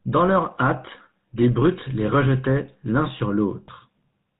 Dans leur hâte, des brutes les rejetaient l'un sur l'autre.